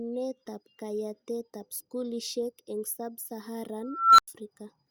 Kabarunetab kayatetab skulishek eng Sub-Saharan Afrika